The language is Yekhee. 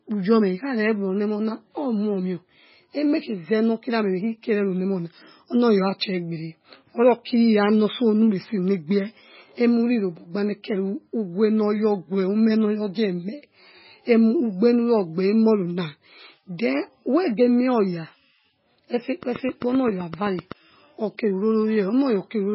emoyomeh eme khaze nokipra meme ikreme rone olona onoya orachi egberi oraokirianoso nurese negbie emuri rigbo emuri urogbo wanudu nu ugiheroya oge umerugieme evonu ugebenu rogbe emuwiuna then ukhegemioya efekepo onoya okhavare okeru ror orei onoya oke